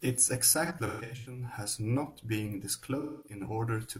Its exact location has not being disclosed order to